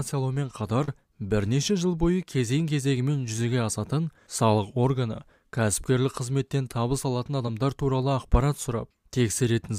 декларациялаумен қатар бірнеше жыл бойы кезең кезегімен жүзеге асатын салық органы кәсіпкерлік қызметтен табыс алатын адамдар туралы ақпарат сұрап тексеретін